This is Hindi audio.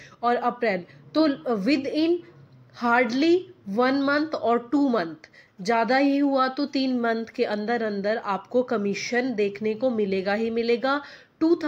और अप्रैल तो within hardly one month और टू मंथ ज़्यादा ही हुआ तो तीन मंथ के अंदर अंदर आपको कमीशन देखने को मिलेगा ही मिलेगा